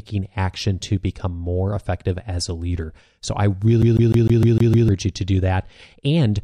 taking action to become more effective as a leader. So I really encourage you to do that. And